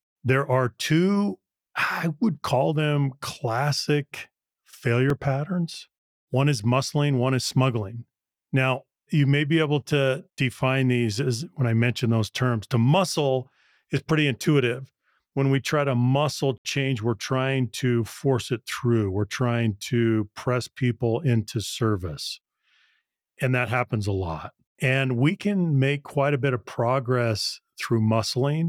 there are two, I would call them classic failure patterns. One is muscling, one is smuggling. Now, you may be able to define these as when I mention those terms. To muscle is pretty intuitive. When we try to muscle change, we're trying to force it through. We're trying to press people into service. And that happens a lot. And we can make quite a bit of progress through muscling.